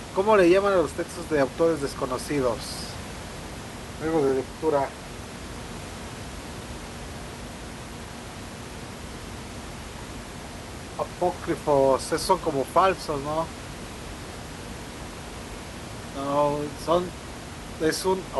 ¿cómo le llaman a los textos de autores desconocidos? Algo de lectura. Apócrifos, esos son como falsos, ¿no? No, son es un